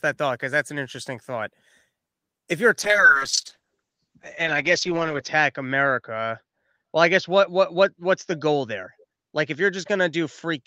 that thought because that's an interesting thought. If you're a terrorist, and I guess you want to attack America, well, I guess what what what what's the goal there? Like, if you're just gonna do free